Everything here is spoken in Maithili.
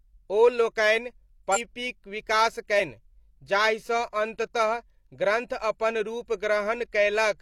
ओ लोकनि लिपिक विकास कयलनि, जाहिसँ अन्ततः ग्रन्थ अपन रूप ग्रहण कयलक।